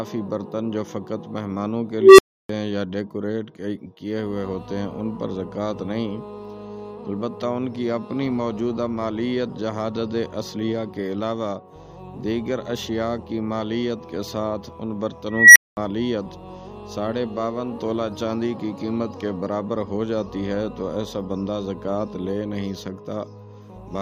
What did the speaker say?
बर्तन जो फ़कत मेहमानों के हैं या डेकोरेट किए हुए होते हैं उन पर ज़क़़त नहीं अलबत् उनकी अपनी मौजूदा मालियत जहादत असलिया के अलावा दीगर अशिया की मालियत के साथ उन बर्तनों मालियत साढ़े बावन तोला चांदी की कीमत के बराबर हो जाती है तो ऐसा बंदा ज़क़़त ले नहीं सकता